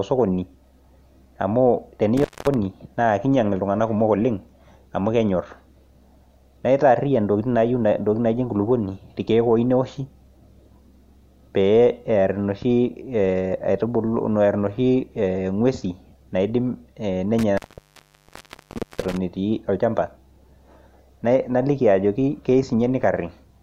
tosokoni amu tinilo sokoni naa aikinyang' iltung'anak kumok oleng amu kenyor, naitariyian intokitin naijo enkulukuoni olchani loyieu newoshi, pee eer inoshi ng'uesin nenya etii olchamba naliki ajoki keyieu sininye nikari